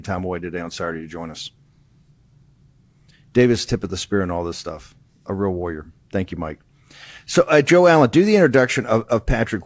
time away today on Saturday to join us. Davis tip of the spear and all this stuff. A real warrior. Thank you, Mike. So, uh, Joe Allen, do the introduction of, of Patrick